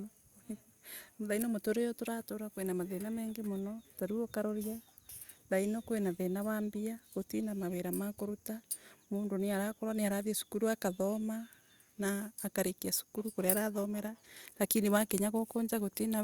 Thaino muturire uyu tuatara wina nathina mengi muno, tariu ukaroria ukaroria thaino kwina thina wambia, gutina mawira ma kuruta. Mundu niarakorwa niarathie cukuru akathoma, na akarikia cukuru kuria arathomera lakini wakinya guku nja gutina